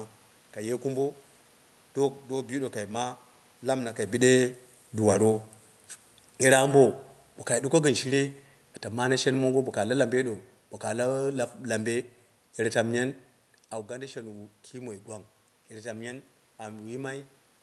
ka ye kumbo do biiro kai ma lamina kai bida duwiro. Yere ambo bo kai ɗuko gɨn shire ata mane shen mongo bo ta la lambei ɗo, ka la lambe yere tamiyen awu gande shenwu kii moi gwang, yere tamiye awu yimai kii woi